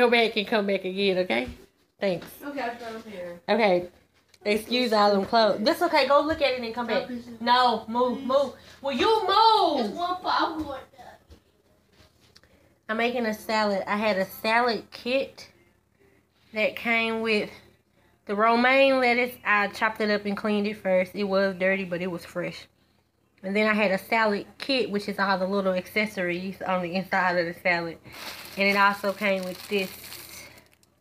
Go back and come back again, okay? Thanks. Okay, I'm here. Okay. Excuse all them clothes. That's okay. Go look at it and come back. No, move, move. Will you move? It's one part. I want. I'm making a salad. I had a salad kit that came with the romaine lettuce. I chopped it up and cleaned it first. It was dirty, but it was fresh. And then I had a salad kit, which is all the little accessories on the inside of the salad. And it also came with this,